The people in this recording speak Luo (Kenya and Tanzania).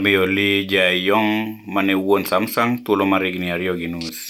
miyo Lee Jae-yong, ma ne wuon Samsung, thuolo mar higini ariyo gi nus.